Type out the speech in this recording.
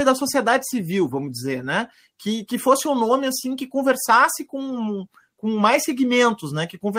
da sociedade civil, vamos dizer, né? Que, que fosse um nome assim que conversasse com, com mais segmentos, né? Que